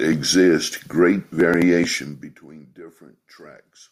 exists great variation between different tracks.